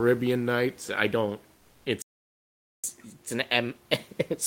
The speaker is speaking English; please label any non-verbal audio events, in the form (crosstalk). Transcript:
Caribbean nights I don't it's it's an M (laughs)